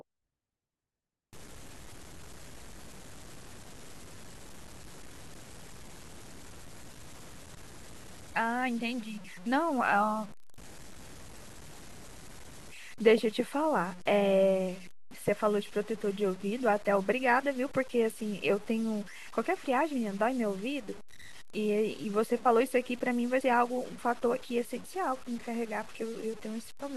Ah, entendi. Não, ah, deixa eu te falar. É, você falou de protetor de ouvido, até obrigada, viu? Porque, assim, eu tenho. Qualquer friagem, menina, dói meu ouvido. E, e você falou isso aqui, para mim vai ser algo, um fator aqui essencial para me carregar, porque eu, eu tenho esse problema.